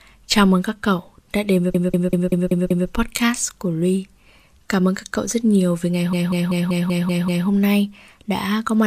Chào mừng các cậu đã đến với podcast của Ly. Cảm ơn các cậu rất nhiều vì ngày hôm nay đã có mặt